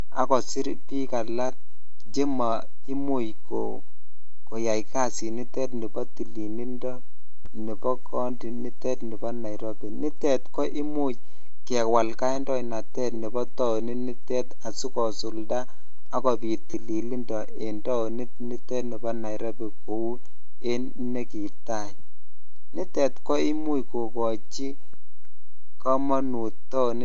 ak kosir biik alak chemoimuch koyai kasinitet nebo tililindo nebo county initet nibo Nairobi, nitet ko imuch kewaal kandoinatet nebo taoni nitet asikosulda ak kobiiit tililindo en taonitet niton nibo Nairobi kouu en nekitai, nitet ko imuch kokochi komonut